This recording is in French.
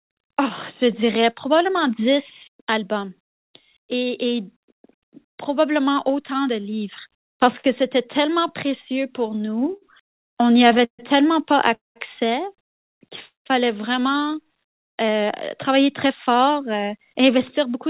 oh, je dirais probablement 10 albums et, et probablement autant de livres parce que c'était tellement précieux pour nous, on n'y avait tellement pas accès qu'il fallait vraiment euh, travailler très fort, euh, investir beaucoup